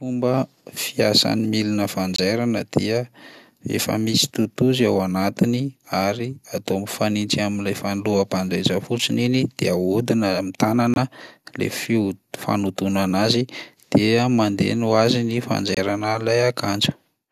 Fomba fiasan'ny milina fanjairana dia: efa misy totozy ao anatiny ary atao mifanitsy amin'ilay fa- ny loham-panjaitra fotsiny iny dia ahodina amin'ny tanana le fiho- fanodonana azy dia mandeha ny- ho azy ny fanjairana ilay akanjo.